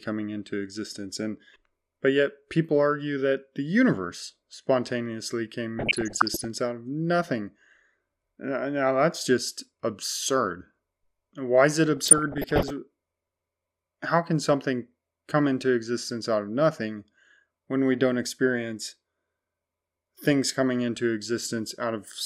coming into existence and but yet people argue that the universe spontaneously came into existence out of nothing now that's just absurd why is it absurd because how can something come into existence out of nothing when we don't experience things coming into existence out of